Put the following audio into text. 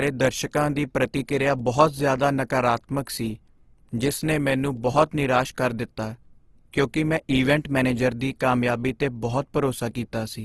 ਦਰਸ਼ਕਾ ਦੀ ਪ੍ਰਤੀਕਿਰਿਆ ਬਹੁਤ ਜ਼ਿਆਦਾ ਨਕਾਰਾਤਮਕ ਸੀ, ਜਿਸ ਨੇ ਮੈਨੂੰ ਬਹੁਤ ਨਿਰਾਸ਼ ਕਰ ਦਿੱਤਾ ਕਿਉਂਕਿ ਮੈਂ ਇਵੈਂਟ ਮੈਨੇਜਰ ਦੀ ਕਾਮਯਾਬੀ ਤੇ ਬਹੁਤ ਭਰੋਸਾ ਕੀਤਾ ਸੀ।